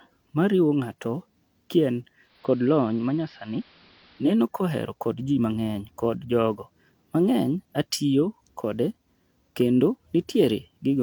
mariwo nga'ato kien kod lony manyasani, neno koher kod ji mang'eny kod jogo , mang'eny ,atiyo kode, kendo nitiere gigo